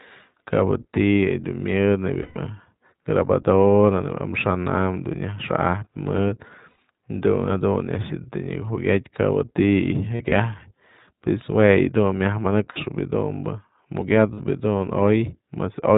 kap je ti'i ijtyë dun myëdë nebya mejk grabadora, amaxa'am dun nyaj xa'ajpyädun mëdë jadun a'ax të nyaka jukyatëkap ti'i ijtë jekiatyë pues jue yë dun myaj manëkxëp yë dunbë, mjukiatëp jedun oy y mas o